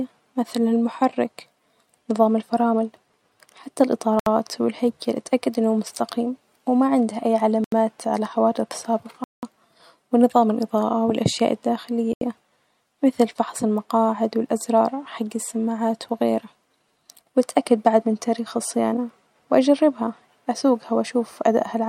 مثلا المحرك ،نظام الفرامل، حتي الإطارات والهيكل أتأكد أنه مستقيم وما عندة أي علامات لحوادث سابقة، ونظام الإظاءة والأشياء الداخلية ،مثل فحص المقاعد والأزرار حج السماعات وغيرة وأتأكد بعد من تاريخ الصيانة وأجربها أسوجها وأشوف أدائها العام.